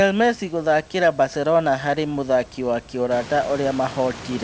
Mesi gũthakĩra Baselona harĩ mũthaki wa kĩũrata ũrĩa mahootire.